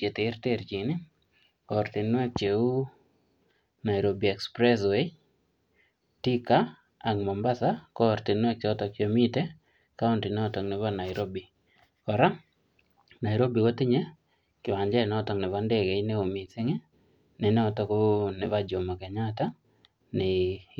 cheterterchin ortinwek cheu Nairobi express way Thika ak Mombasa ko ortinwek chotok chemitei county notok nebo Nairobi kora Nairobi kotinyei kiwanjet notok nebo ndegeit ne oo mising' ne noto ko nebo Jomo Kenyatta neibe